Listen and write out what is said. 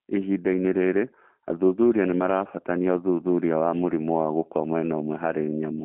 Ihind-inĩ rĩrĩ, athuthuria nĩmaratabania ũthuthuria wa mũrimũ wa gũkua mwena ũmwe harĩ nyamũ